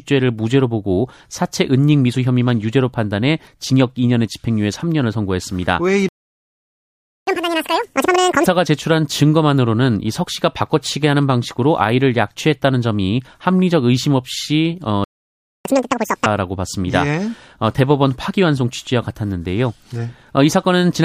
약취죄를 무죄로 보고 사체 은닉 미수 혐의만 유죄로 판단해 징역 2년의 집행유예 3년을 선고했습니다. 왜 이런 판단이 났을까요? 어, 재판부는 검사가 제출한 증거만으로는 이 석 씨가 바꿔치기 하는 방식으로 아이를 약취했다는 점이 합리적 의심 없이 어, 증명됐다고 볼 수 없다라고 봤습니다. 예. 어, 대법원 파기환송 취지와 같았는데요. 네. 어, 이 사건은 지난